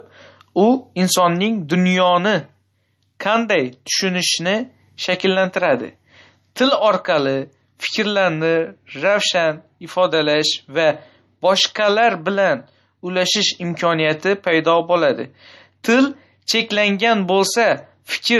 u insonning dunyoni qanday tushunishini shakllantiradi. Til orqali fikrlarni ravshan ifodalash va boshqalar bilan ulashish imkoniyati paydo bo'ladi. Til cheklangan bo'lsa, fikr